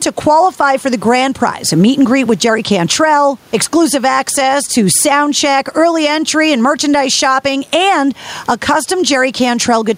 to qualify for the grand prize a meet and greet with Jerry Cantrell, exclusive access to Soundcheck, early entry, and merchandise shopping, and a custom Jerry Cantrell